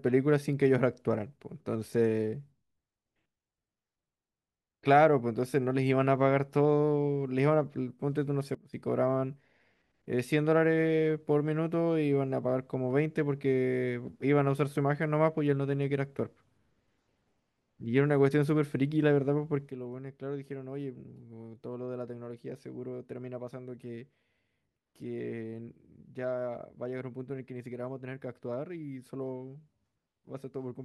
películas sin que ellos actuaran. pues, entonces, claro, pues entonces no les iban a pagar todo, les iban a, ponte tú, no sé, pues si cobraban eh, 100 dólares por minuto y iban a pagar como 20 porque iban a usar su imagen nomás, pues y él no tenía que ir a actuar. pues. Y era una cuestión súper friki, la verdad, pues porque los buenos, claro, dijeron, oye, mm, todo lo de la tecnología seguro termina pasando que, que ya va a llegar un punto en el que ni siquiera vamos a tener que actuar y solo va a ser todo por